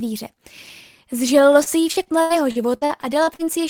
zvíře. Zželilo se jí však mladého života a dala princi